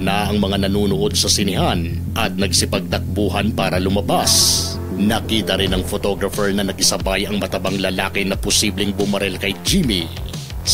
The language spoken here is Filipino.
na ang mga nanunood sa sinihan at nagsipagtakbuhan para lumabas. Nakita rin ng photographer na nakisabay ang matabang lalaki na posibleng bumarel kay Jimmy